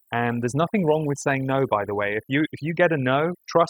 And there's nothing wrong with saying no, by the way. If you if you get a no, trust